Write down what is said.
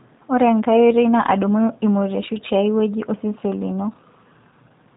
ore enkae oitoi na adumu ilmorioshi tiai weuji osesen lino.